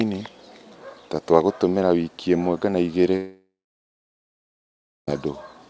ta twa gũtũmĩra wiki ĩmwe kana igĩrĩ, handũ